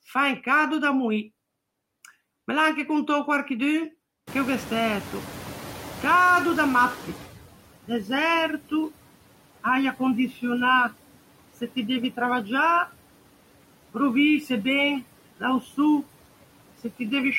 fa un cado da moî. Me l'à anche contou quarchidun che o gh'é stæto: cado da matti, deserto, äia condiçionâ se ti devi travaggiâ, crovîse ben da-o sô se ti devi